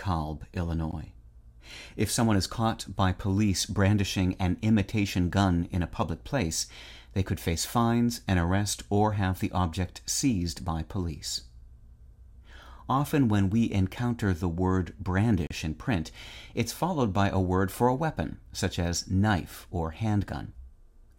DeKalb, Illinois. If someone is caught by police brandishing an imitation gun in a public place, they could face fines, an arrest, or have the object seized by police. Often, when we encounter the word brandish in print, it's followed by a word for a weapon, such as knife or handgun.